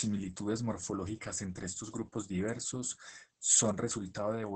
similitudes morfológicas entre estos grupos diversos son resultado de